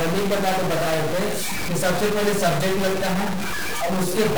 नहीं पता तो बता देते हैं कि सबसे पहले सब्जेक्ट लगता है अब उसके